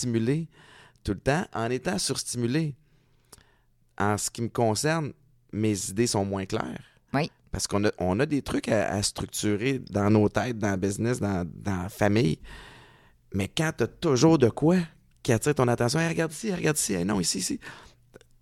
tout le temps en étant surstimulé. En ce qui me concerne, mes idées sont moins claires. Oui. Parce qu'on a, on a des trucs à, structurer dans nos têtes, dans le business, dans, la famille. Mais quand tu as toujours de quoi qui attire ton attention, regarde ici, regarde ici, non, ici, ici,